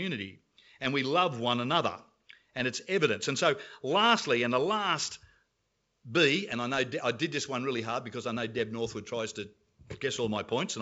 community and we love one another and it's evidence. And so, lastly, and the last B, and I know De- I did this one really hard because I know Deb Northwood tries to guess all my points and